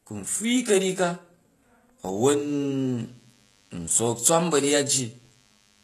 ku n pfwui karyyi a̱won nsook tswan ba̱ryat ji